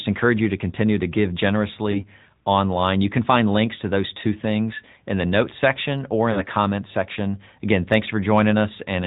encourage you to continue to give generously online. You can find links to those two things in the notes section or in comments section. Again, thanks for joining us and